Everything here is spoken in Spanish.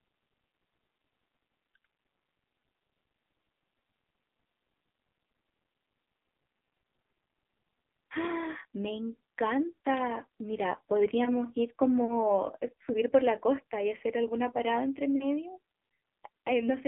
¡Ah! Me encanta. Mira, podríamos ir como eh, subir por la costa y hacer alguna parada entre medio. eh, no sé